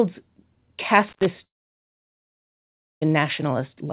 cast this nationalist